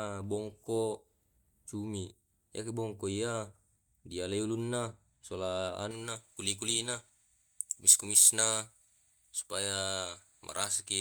bongko cumi. iyaki bongkoe dialai ulina, sola anuna kuli kulina kumis kumisna supaya marasaki